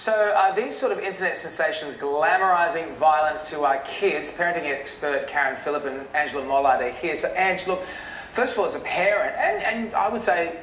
So are these sort of internet sensations glamorising violence to our kids? Parenting expert Karen Phillip and Angela Mollard are here. So Ange, look, first of all, as a parent, and, and I would say